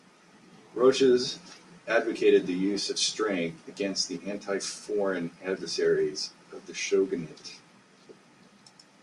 Roches advocated the use of strength against the anti-foreign adversaries of the Shogunate.